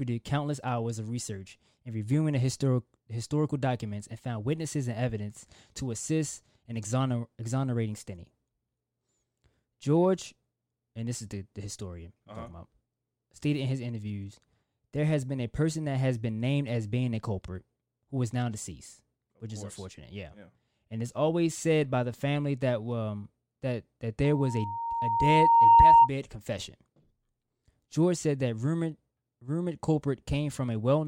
countless hours of research in reviewing the historic, historical documents and found witnesses and evidence to assist in exoner, exonerating Stinney. George, and this is the, the historian uh-huh. talking about, stated in his interviews there has been a person that has been named as being a culprit who is now deceased, which is unfortunate. Yeah. yeah. And it's always said by the family that um that that there was a a dead a deathbed confession. George said that rumored rumored culprit came from a